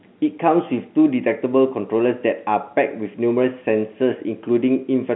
it comes with two detachable controllers that are packed with numerous sensors including